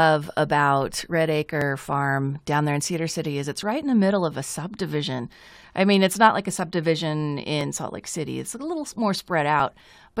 love about Red Acre Farm down there in Cedar City is it's right in the middle of a subdivision. I mean, it's not like a subdivision in Salt Lake City, it's a little more spread out, but